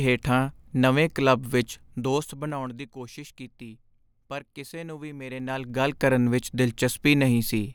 ਹੇਠਾਂ ਨਵੇਂ ਕਲੱਬ ਵਿੱਚ ਦੋਸਤ ਬਣਾਉਣ ਦੀ ਕੋਸ਼ਿਸ਼ ਕੀਤੀ, ਪਰ ਕਿਸੇ ਨੂੰ ਵੀ ਮੇਰੇ ਨਾਲ ਗੱਲ ਕਰਨ ਵਿੱਚ ਦਿਲਚਸਪੀ ਨਹੀਂ ਸੀ।